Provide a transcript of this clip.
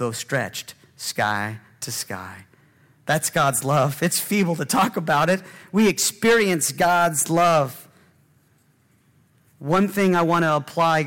though stretched sky to sky. That's God's love. It's feeble to talk about it. We experience God's love one thing I want to apply